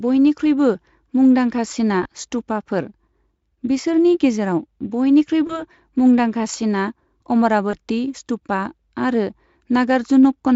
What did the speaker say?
बयनिख्रुयबो मुंदांखासिना स्तूपाफोर, बिसोरनि गेजेराव बयनिख्रुयबो मुंदांखासिना अमरावती स्तूपा आरो नागार्जुनक'न्डा